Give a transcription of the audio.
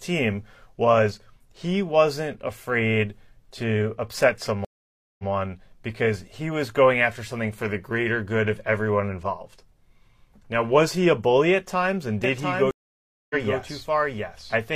team was he wasn't afraid to upset someone because he was going after something for the greater good of everyone involved. Now, was he a bully at times and did he go Yes. I think